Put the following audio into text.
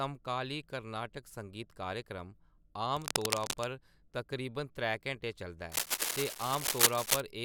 समकाली कर्नाटिक संगीत कार्यक्रम आमतौरा उप्पर तकरीबन त्रै घैंटे चलदा ऐ, ते आमतौरा उप्पर